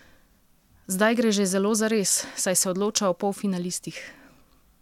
Zdaj gre že zelo zares, saj se odloča o polfinalistih!